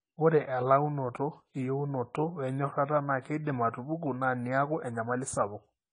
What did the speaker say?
ore elaunoto eyiounoto e enyorata na keidim atupuku na niaku enyamali sapuk.